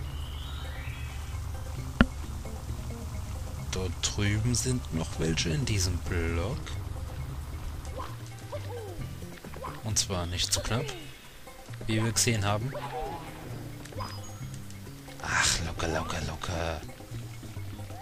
Dort drüben sind noch welche in diesem Block. Und zwar nicht zu knapp, wie wir gesehen haben. Ach, locker, locker, locker.